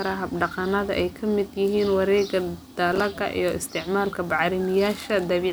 karaa hab-dhaqannada ay ka midka yihiin wareegga dalagga iyo isticmaalka bacrimiyeyaasha